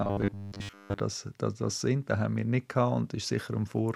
auch, wie gute Spieler das, das, das sind. Da haben wir nicht gehabt und ist sicher ein